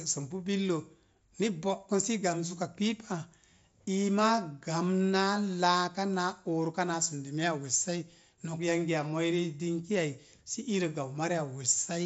sə'səm pu billə. Ni bo'kən sə i gamn zukak piipa, iima gamn náá laaka náá oruka naa sundumeya wessai, no̱k yangiya moirə i dingki ai irə gau mariya wessai